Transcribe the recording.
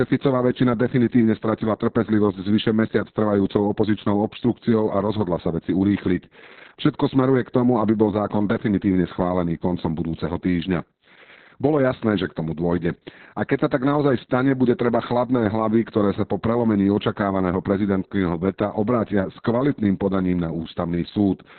Ficová väčšina definitívne stratila trpezlivosť s vyše mesiac trvajúcou opozičnou obštrukciou a rozhodla sa veci urýchliť. Všetko smeruje k tomu, aby bol zákon definitívne schválený koncom budúceho týždňa. Bolo jasné, že k tomu dôjde. A keď sa tak naozaj stane, bude treba chladné hlavy, ktoré sa po prelomení očakávaného prezidentkynho veta obrátia s kvalitným podaním na ústavný súd.